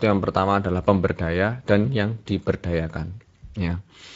yang pertama adalah pemberdaya dan yang diberdayakan ya